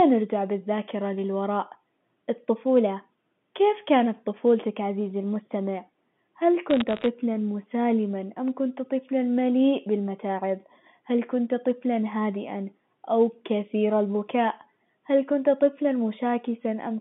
نرجع بالذاكرة للوراء، الطفولة كيف كانت طفولتك عزيزي المستمع؟ هل كنت طفلًا مسالمًا أم كنت طفلًا مليء بالمتاعب؟ هل كنت طفلا هادئا أو كثير البكاء؟ هل كنت طفلا مشاكسا أم